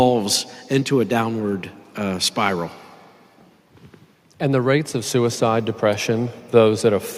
devolves into a downward uh, spiral. And the rates of suicide, depression, those that are